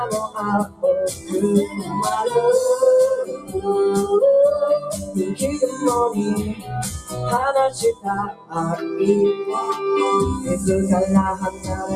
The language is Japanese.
水から離